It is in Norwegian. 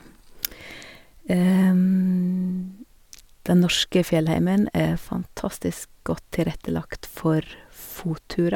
Den norske fjellheimen er fantastisk godt tilrettelagt for fotturer.